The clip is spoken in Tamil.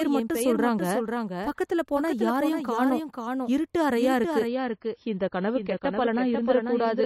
என் பெயர் மட்டும் சொல்றாங்க பக்கத்துல போனா யாரையும் காணும் இருட்டு அறையா இருக்கு, இந்த கனவு கெட்ட பலனா இருந்திற கூடாது